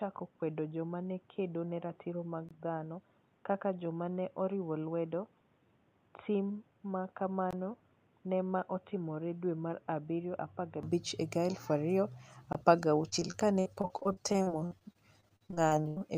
ochako kwedo joma ne kedo ne ratiro mag dhano kaka "joma ne oriwo lwedo" tim ma kamano ma ne otimore dwe mar abirio 15, 2016, kane pok otem ng'anjo e